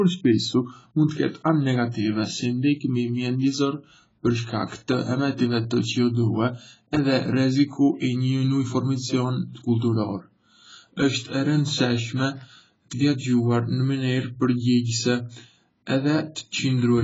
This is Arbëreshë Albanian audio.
shpisu mund të ketë anë negative, si ndikimi mjedisor për shkak të emetimeve të C O due edhe rreziku i një uniformizimi kulturor. Është e rëndësishme të vjaxhuar në mënyrë përgjegjëse edhe të çëndrueshme.